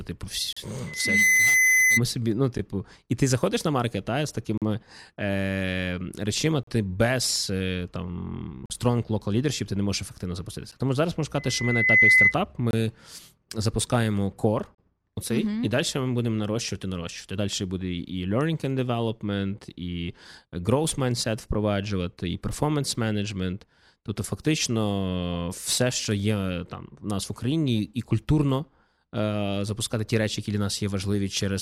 типу, все життя. А ми собі, ну, типу, і ти заходиш на маркет а, з такими е, речима, ти без е, там strong local leadership, ти не можеш ефективно запуститися. Тому зараз можна сказати, що ми на етапі як стартап, ми запускаємо core, Оцей mm-hmm. і далі ми будемо нарощувати, нарощувати. Далі буде і learning and development, і growth mindset впроваджувати, і performance management. Тобто, фактично, все, що є там в нас в Україні, і культурно е, запускати ті речі, які для нас є важливі через